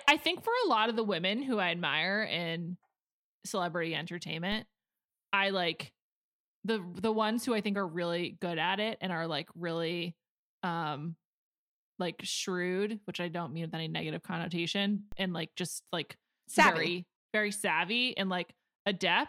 I think for a lot of the women who I admire in celebrity entertainment, I like the the ones who I think are really good at it and are like really um like shrewd, which I don't mean with any negative connotation, and like just like savvy. very very savvy and like adept